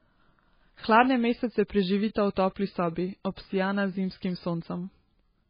Hladne mesece preživita v topli sobi, obsijana z zimskim soncem.